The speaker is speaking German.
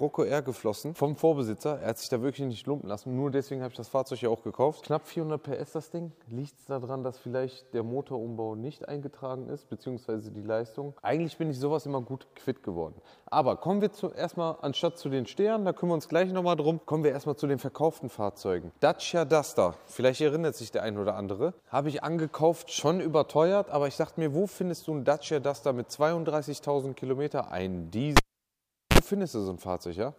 Scirocco R geflossen vom Vorbesitzer, er hat sich da wirklich nicht lumpen lassen, nur deswegen habe ich das Fahrzeug ja auch gekauft. Knapp 400 PS das Ding, liegt es daran, dass vielleicht der der Motorumbau nicht eingetragen ist, beziehungsweise die Leistung. Eigentlich bin ich sowas immer gut quitt geworden. Aber kommen wir zu, erstmal, anstatt zu den Sternen, da kümmern wir uns gleich nochmal drum, kommen wir erstmal zu den verkauften Fahrzeugen. Dacia Duster, vielleicht erinnert sich der ein oder andere, habe ich angekauft, schon überteuert, aber ich dachte mir, wo findest du ein Dacia Duster mit 32.000 Kilometer, ein Diesel? wo findest du so ein Fahrzeug, ja?